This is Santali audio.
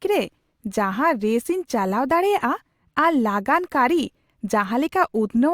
ᱨᱮ ᱡᱟᱦᱟᱸ ᱨᱮᱥ ᱤᱧ ᱪᱟᱞᱟᱣ ᱫᱟᱲᱮᱭᱟᱜᱼᱟ ᱟᱨ ᱞᱟᱜᱟᱱ ᱠᱟᱹᱨᱤ ᱡᱟᱦᱟᱸ ᱞᱮᱠᱟ ᱩᱛᱱᱟᱹᱣ